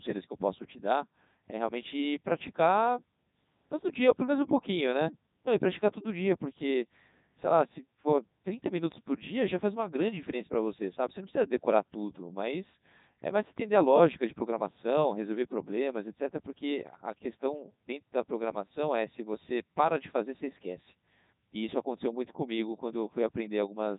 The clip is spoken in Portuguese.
conselhos que eu posso te dar é realmente praticar Todo dia, ou pelo menos um pouquinho, né? Não, e praticar todo dia, porque, sei lá, se for 30 minutos por dia, já faz uma grande diferença para você, sabe? Você não precisa decorar tudo, mas é mais você entender a lógica de programação, resolver problemas, etc. Porque a questão dentro da programação é se você para de fazer, você esquece. E isso aconteceu muito comigo quando eu fui aprender algumas,